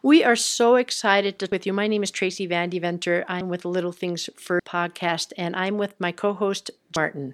We are so excited to with you. My name is Tracy Van Deventer. I am with Little Things First podcast, and I'm with my co host, Martin.